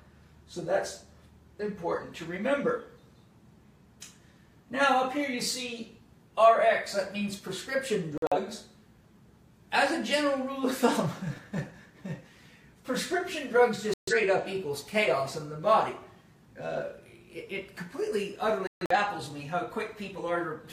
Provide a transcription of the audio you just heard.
So that's important to remember. Now, up here you see RX, that means prescription drugs. As a general rule of thumb, prescription drugs just straight up equals chaos in the body. Uh, it completely, utterly baffles me how quick people are to